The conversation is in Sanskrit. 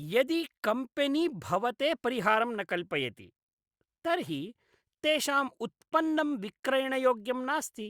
यदि कम्पेनी भवते परिहारं न कल्पयति, तर्हि तेषाम् उत्पन्नं विक्रयणयोग्यं नास्ति।